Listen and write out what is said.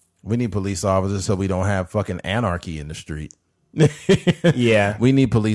We need police officers so we don't have fucking anarchy in the street. yeah. We need police